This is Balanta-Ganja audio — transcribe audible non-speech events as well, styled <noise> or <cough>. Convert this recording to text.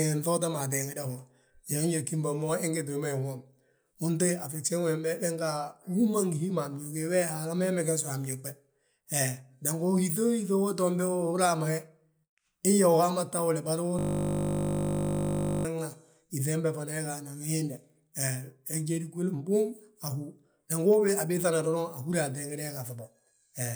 nŧoota mo ateengida ho, njalo njali gimbo ingiti wima inwomi. Untéy afegsiyon wembe we ga hú ma ngi hí ma a mñuugi we Haala ma wi megesi wi a mñuug be. He dango yíŧoo yíŧi we toon be uraama we ii yyaa ugama tawule, bari nnaŋna. Yíŧi hembe fana he ga anaŋ hiinde he. He njédi gwili gbúŋ a hú, ndango abiiŧana anhúri yaa ateegda hi gaŧu bo <noise> he.